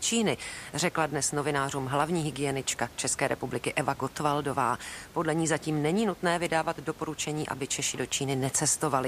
Číny, řekla dnes novinářům hlavní hygienička České republiky Eva Gotwaldová. Podle ní zatím není nutné vydávat doporučení, aby Češi do Číny necestovali.